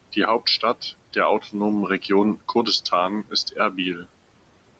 Die Hauptstadt der autonomen Region Kurdistan ist Erbil.